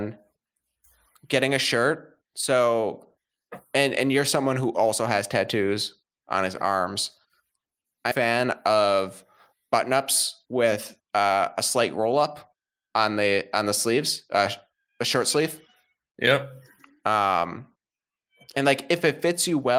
getting a shirt. So and and you're someone who also has tattoos on his arms. I'm fan of button ups with uh, a slight roll up on the on the sleeves, uh, a short sleeve. Yep. Um, and like if it fits you